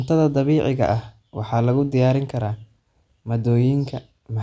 Cuntada dabiiciga ah waxaa lagu diyaarin karaa maaddooyinka